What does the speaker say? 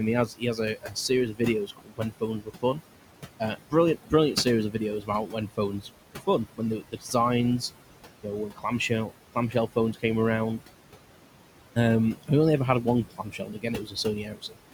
he has he has a, a series of videos called "When Phones Were Fun." Uh, brilliant, brilliant series of videos about when phones were fun, when the the designs, you know, when clamshell clamshell phones came around. Um, I only ever had one clamshell, and again, it was a Sony Ericsson.